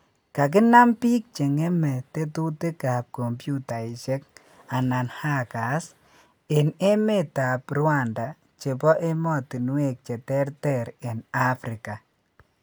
Kakinan bik che ng�me tetutikab kompyutaishek anan ''hackers'' en emetab Rwanda chebo emotinwek cheter ter en Africa